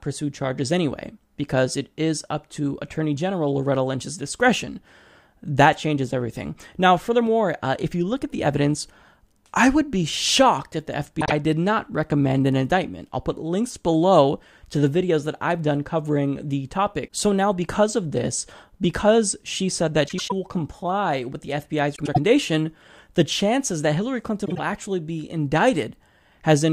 pursue charges anyway, because it is up to Attorney General Loretta Lynch's discretion. That changes everything. Now, furthermore, uh, if you look at the evidence, I would be shocked if the FBI did not recommend an indictment. I'll put links below to the videos that I've done covering the topic. So now, because of this, because she said that she will comply with the FBI's recommendation, the chances that Hillary Clinton will actually be indicted has